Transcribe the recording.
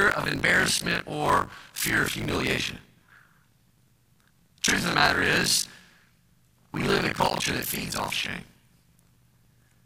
of embarrassment or fear of humiliation. The truth of the matter is, we live in a culture that feeds off shame